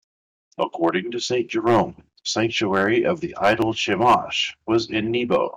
According to Saint Jerome, the sanctuary of the idol Chemosh was in Nebo.